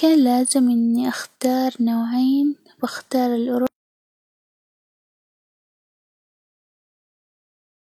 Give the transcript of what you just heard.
كان لازم إني اختار نوعين باختار الأرز